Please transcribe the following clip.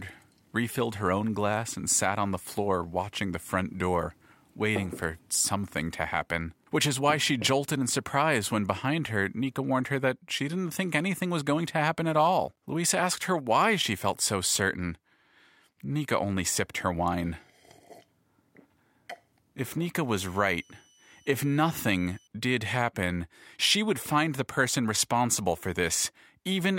refilled her own glass, and sat on the floor watching the front door, waiting for something to happen. Which is why she jolted in surprise when behind her, Nica warned her that she didn't think anything was going to happen at all. Louisa asked her why she felt so certain. Nica only sipped her wine. If Nica was right, if nothing did happen, she would find the person responsible for this, even